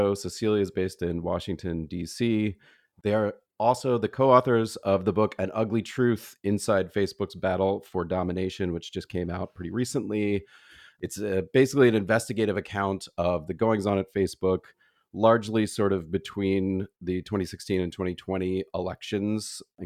Cecilia is based in Washington, D.C. They are also the co-authors of the book An Ugly Truth Inside Facebook's Battle for Domination, which just came out pretty recently. It's a, uh, basically an investigative account of the goings on at Facebook, largely sort of between the 2016 and 2020 elections,